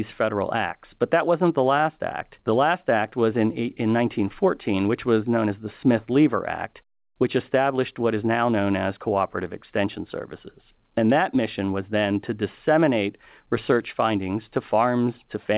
these federal acts. But that wasn't the last act. The last act was in, in 1914, which was known as the Smith Lever Act, which established what is now known as Cooperative Extension Services. And that mission was then to disseminate research findings to farms, to